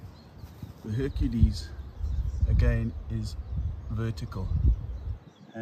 the Hercules again is vertical